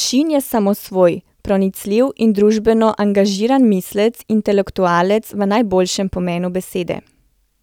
Peršin je samosvoj, pronicljiv in družbeno angažiran mislec, intelektualec v najboljšem pomenu besede.